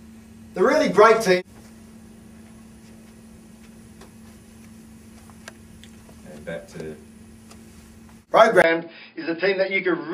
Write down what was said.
The really great team. And back to. Programmed is a team that you could